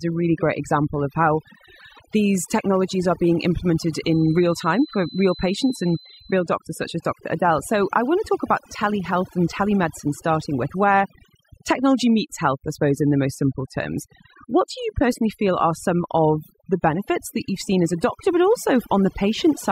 a really great example of how these technologies are being implemented in real time for real patients and real doctors such as Dr. Adele. So I want to talk about telehealth and telemedicine starting with where technology meets health, I suppose, in the most simple terms. What do you personally feel are some of the benefits that you've seen as a doctor, but also on the patient